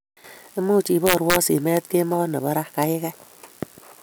Much iborwo simet kemboi nebo raa, gaigai?